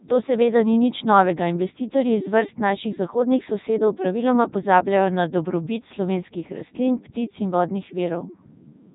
To seveda ni nič novega, investitorji iz vrst naših zahodnih sosedov praviloma pozabljajo na dobrobit slovenskih rastlin, ptic in vodnih virov.